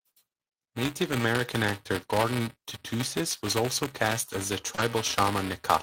Native American actor Gordon Tootoosis was also cast as the tribal shaman Nekata.